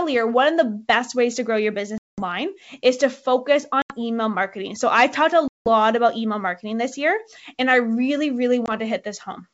earlier, one of the best ways to grow your business online is to focus on email marketing. So I talked a lot about email marketing this year, and I really, really want to hit this home.